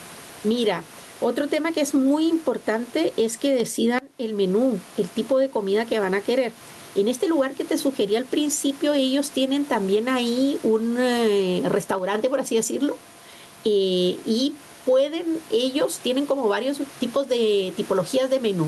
Mira, otro tema que es muy importante es que decidan el menú, el tipo de comida que van a querer. En este lugar que te sugerí al principio, ellos tienen también ahí un eh, restaurante, por así decirlo eh, y pueden, ellos tienen como varios tipos de tipologías de menú,